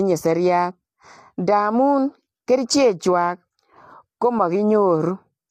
seriat, ndamun kerichechwak ko makinyoru.